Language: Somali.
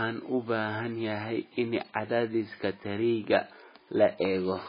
u baahanahay in cadaadiska taayirka la eego